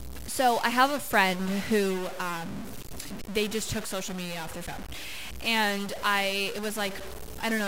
So I have a friend who um, they just took social media off their phone, and I it was like I don't know